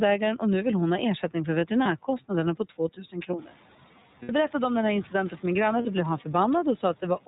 hundägaren och nu vill hon ha ersättning för veterinärkostnaderna på 2000 000 kronor. När jag berättade om den här incidenten för min granne så blev han förbannad och sa att det var